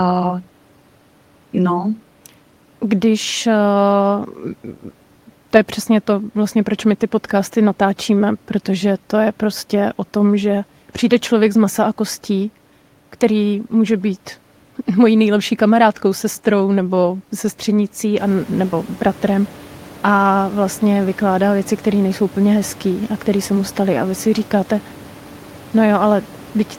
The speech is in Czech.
A no. Když uh, to je přesně to, vlastně proč my ty podcasty natáčíme, protože to je prostě o tom, že přijde člověk z masa a kostí, který může být mojí nejlepší kamarádkou, sestrou nebo sestřenicí a nebo bratrem a vlastně vykládá věci, které nejsou úplně hezký a které se mu staly. A vy si říkáte, no jo, ale teď